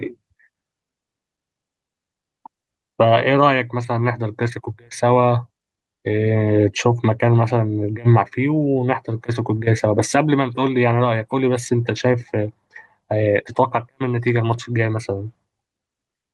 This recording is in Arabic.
فايه رأيك مثلا نحضر الكلاسيكو الجاي سوا إيه تشوف مكان مثلا نتجمع فيه ونحضر الكلاسيكو الجاي سوا بس قبل ما تقول لي يعني رأيك قول لي بس انت شايف إيه تتوقع كام النتيجة الماتش الجاي مثلا